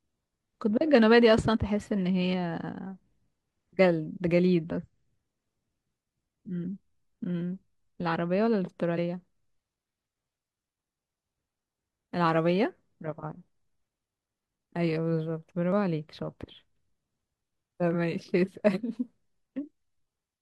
القطبية الجنوبية دي أصلا تحس إن هي جلد جليد مم. مم. العربية ولا الأسترالية؟ العربية برافو عليك أيوة بالظبط برافو عليك شاطر طب ماشي اسأل